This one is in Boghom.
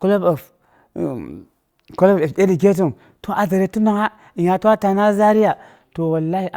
college of college of educaiton to zare ti nongnga, nya tiwa twana zaria, to walahi,